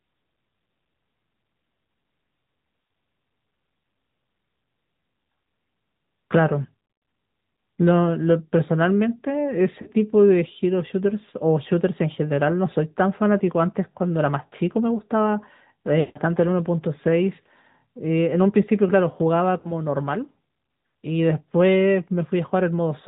Claro. Lo, lo- personalmente, ese tipo de hero shooters o shooters en general no soy tan fanático. Antes, cuando era más chico, me gustaba eh, bastante el 1.6. Eh, en un principio, claro, jugaba como normal y después me fui a jugar el modo